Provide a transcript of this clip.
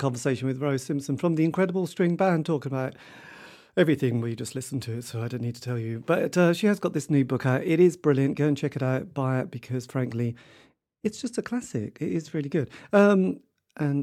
conversation with Rose Simpson from the Incredible String Band talking about everything. We just listened to so I don't need to tell you. But uh, she has got this new book out. It is brilliant. Go and check it out. Buy it because, frankly, it's just a classic. It is really good. Um, and